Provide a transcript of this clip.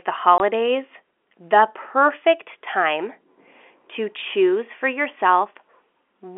the holidays, the perfect time to choose for yourself